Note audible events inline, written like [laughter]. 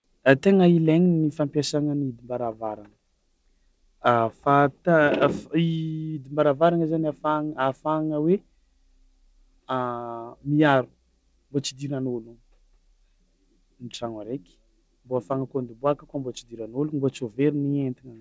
A tegna ilaigny ny fampiasagna ny hidim-baravarana afa ta- [noise] f- [hesitation] hidim-baravaragna zany ahafahagn- ahafahagna hoe [hesitation] miaro mbô tsy hidiran'ôlogno ny tagno araiky, mbô ahafahagna koa midoboàka koa mbô tsy hidiran'ôlo mbô tsy ho very ny entagna